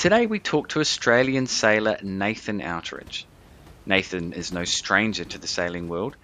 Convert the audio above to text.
today we talk to Australian sailor Nathan Outteridge. Nathan is no stranger to the sailing world,